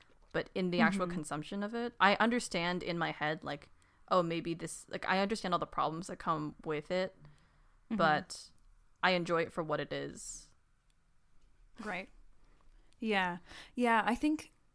But in the mm-hmm. actual consumption of it, I understand in my head, like, oh, maybe this, like, I understand all the problems that come with it, mm-hmm. but I enjoy it for what it is. Right. Yeah. Yeah, I think